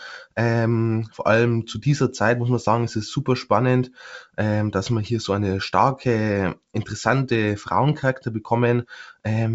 Ähm, vor allem zu dieser Zeit muss man sagen, es ist super spannend, ähm, dass wir hier so eine starke, interessante Frauencharakter bekommen. Ähm,